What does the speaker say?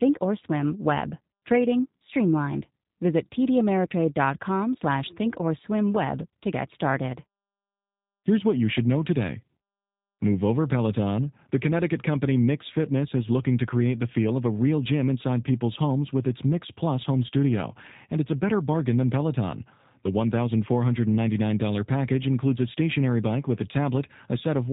Think or Swim Web. Trading streamlined. Visit tdameritrade.com slash thinkorswimweb to get started. Here's what you should know today. Move over, Peloton. The Connecticut company MYX Fitness is looking to create the feel of a real gym inside people's homes with its MYX Plus home studio, and it's a better bargain than Peloton. The $1,499 package includes a stationary bike with a tablet, a set of